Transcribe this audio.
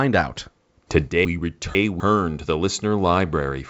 out. Today, we return to the listener library